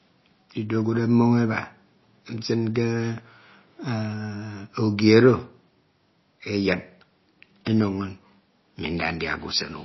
edep mmoñ eba min ke ogi eyid oro inñ, ami nda ndia ke usen